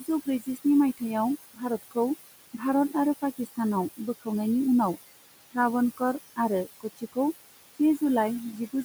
ब्रैजिस्नि मायथाइयाव भारतखौ भारत आरो पाकिस्तानआव बोखावनायनि उनाव, त्रावणक'र आरो क'च्चिखौ से जुलाइ जिगुजौ